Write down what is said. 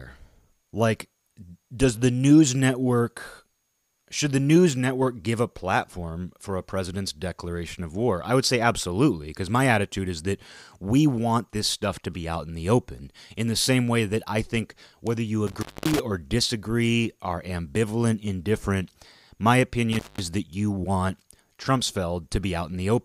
there. Like, does the news network should the news network give a platform for a president's declaration of war? I would say absolutely, because my attitude is that we want this stuff to be out in the open, in the same way that I think whether you or disagree, are ambivalent, indifferent, my opinion is that you want Trumpsfeld to be out in the open.